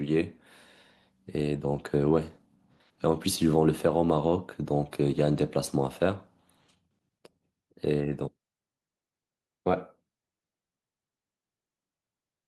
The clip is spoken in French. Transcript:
juillet. Et donc, euh, ouais. Et en plus, ils vont le faire au Maroc, donc euh, il y a un déplacement à faire. Et donc, ouais.